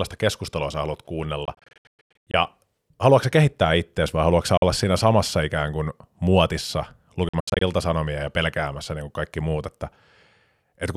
millaista keskustelua sä haluat kuunnella. Ja haluatko sä kehittää itseäsi vai haluatko sä olla siinä samassa ikään kuin muotissa lukemassa iltasanomia ja pelkäämässä niin kuin kaikki muut, että, että